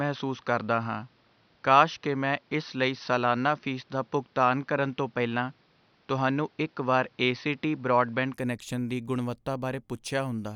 ਮਹਿਸੂਸ ਕਰਦਾ ਹਾਂ, ਕਾਸ਼ ਕਿ ਮੈਂ ਇਸ ਲਈ ਸਾਲਾਨਾ ਫ਼ੀਸ ਦਾ ਭੁਗਤਾਨ ਕਰਨ ਤੋਂ ਪਹਿਲਾਂ ਤੁਹਾਨੂੰ ਇੱਕ ਵਾਰ ਏ.ਸੀ.ਟੀ. ਬਰਾਡਬੈਂਡ ਕਨੈਕਸ਼ਨ ਦੀ ਗੁਣਵੱਤਾ ਬਾਰੇ ਪੁੱਛਿਆ ਹੁੰਦਾ।